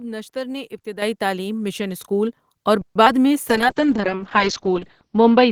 نشتر نے ابتدائی تعلیم مشن اسکول اور بعد میں سناتن دھرم ہائی اسکول ممبئی